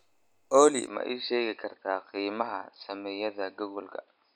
Olly ma ii sheegi kartaa qiimaha saamiyada google-ka